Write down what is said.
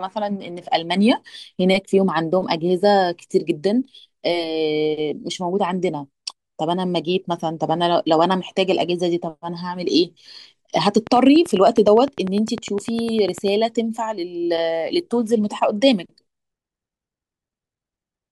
مثلا ان في المانيا هناك فيهم عندهم اجهزه كتير جدا آه، مش موجوده عندنا طب انا لما جيت مثلا طب انا لو لو انا محتاجه الاجهزه دي طب انا هعمل ايه هتضطري في الوقت دوت ان انت تشوفي رساله تنفع لل- للتولز المتاحه قدامك